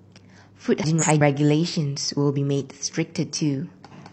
food hygiene regulations will be made stricter too